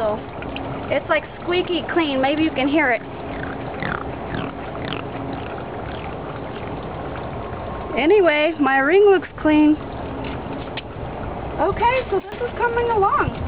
feels. It's like squeaky clean. Maybe you can hear it. Anyway, my ring looks clean. Okay, so this is coming along.